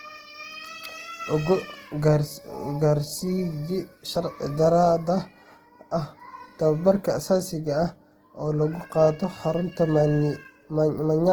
asaasiga ah